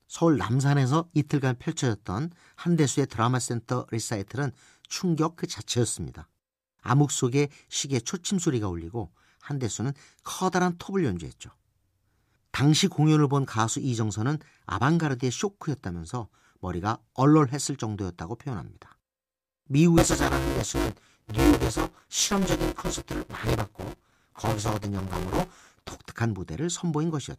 서울 남산에서 이틀간 펼쳐졌던 한대수의 드라마 센터 리사이틀은 충격 그 자체였습니다. 암흑 속에 시계 초침 소리가 울리고 한대수는 커다란 톱을 연주했죠. 당시 공연을 본 가수 이정선은 아방가르드의 쇼크였다면서 머리가 얼얼했을 정도였다고 표현합니다. 미국에서 자란 한대수는 뉴욕에서 실험적인 콘서트를 많이 받고 거기서 얻은 영감으로 독특한 무대를 선보인 것이었죠.